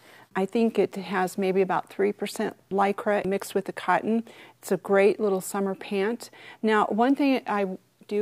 I think it has maybe about 3% lycra mixed with the cotton. It's a great little summer pant. Now one thing I do